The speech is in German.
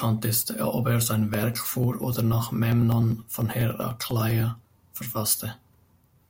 ist, ob er sein Werk vor oder nach Memnon von Herakleia verfasste.